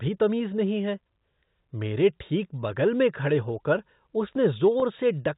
भी तमीज़ नहीं है। मेरे ठीक बगल में खड़े होकर उसने जोर से